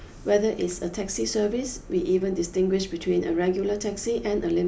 whether it's a taxi service we even distinguish between a regular taxi and a